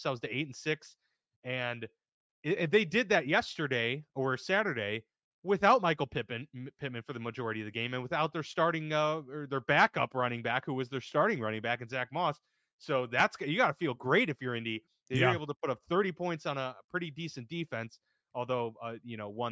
themselves to eight and six, and it, eh, it, eh, they did that yesterday or Saturday without Michael Pittman, Pittman for the majority of the game and without their starting uh, or their backup running back, who was their starting running back and Zack Moss. So that's you got to feel great if you're Indy. yeah. You're able to put up 30 points on a pretty decent defense, although uh, you know one